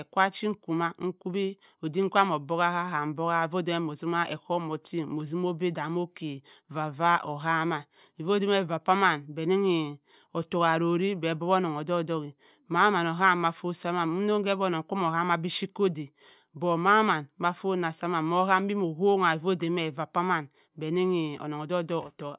ekwa chi nnko mạ nnko bẹ odim kwaam obhok-a kam obhak-a ofọ odamẹ mo si mma e’ohohm wotl ting mọ zimma ogha da moki va obhamm-a ovo da mẹ va paman bẹ nnin-ẹ ọttọku arinyi bẹ dowi onnong odok-dok-a maman ka fott sa ma nnong kẹ bẹ onnong wommo wommo buan biphyitt ko-da but maman ka fott sa man mọ bham bẹ mo bhonna otto da mẹ va paman bẹ nniyi onnong odok-dok